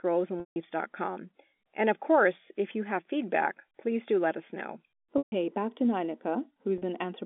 scrollsandleaves.com. And of course, if you have feedback, please do let us know. Okay, back to Nayanika, who is an